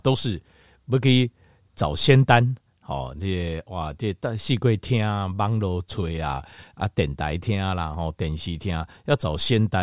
都是不可以找仙丹。哦，这些哇，这带细贵听啊，网络吹啊，啊电台听啦，吼电视听，要找仙丹